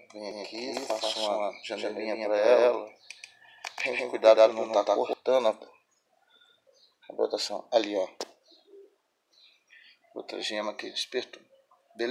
Vem aqui, faço uma janelinha para ela. Tenho cuidado para não estar tá cortando a rotação. Ali, ó. Outra gema que despertou.